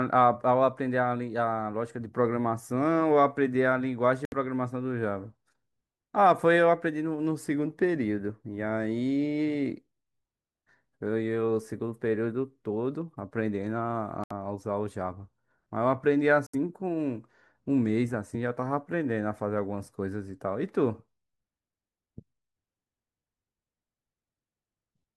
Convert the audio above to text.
a- Ao aprender a, li- a lógica de programação ou aprender a linguagem de programação do Java? Ah, foi eu aprendi no, no segundo período. E aí foi o segundo período todo aprendendo a, a usar o Java. Mas eu aprendi assim com um mês, assim, já tava aprendendo a fazer algumas coisas e tal. E tu?